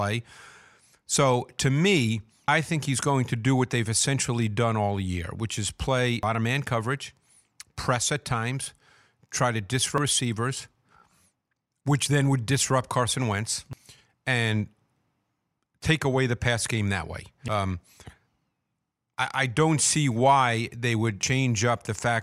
play. So to me, I think he's going to do what they've essentially done all year, which is play lot of man coverage, press at times, try to disrupt receivers, which then would disrupt Carson Wentz. And take away the pass game that way. Yeah. Um, I, I don't see why they would change up the fact